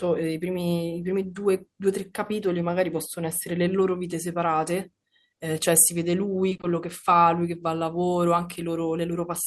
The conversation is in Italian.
eh, i primi, i primi due, due, tre capitoli magari possono essere le loro vite separate, eh, cioè si vede lui, quello che fa, lui che va al lavoro, anche i loro- le loro